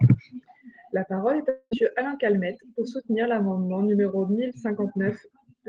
La parole est Monsieur Alain Calmette, pour soutenir l’amendement numéro mille cinquante-neuf